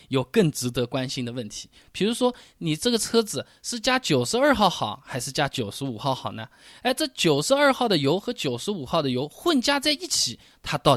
有更值得关心的问题。比如说，你这个车子是加九十二号好还是加九十五号好呢？哎，这九十二号的油和九十五号的油混加在一起，它到